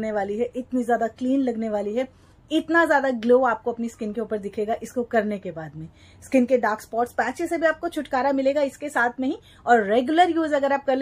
वाली है इतनी ज्यादा क्लीन लगने वाली है इतना ज्यादा ग्लो आपको अपनी स्किन के ऊपर दिखेगा इसको करने के बाद में स्किन के डार्क स्पॉट्स पैचे से भी आपको छुटकारा मिलेगा इसके साथ में ही और रेगुलर यूज अगर आप कर